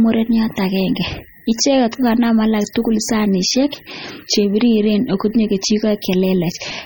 murenikicheget kokanam chitugul sanisheek kokapaaa komin